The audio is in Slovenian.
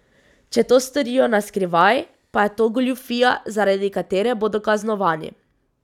Če to storijo na skrivaj, pa je to goljufija, zaradi katere bodo kaznovani.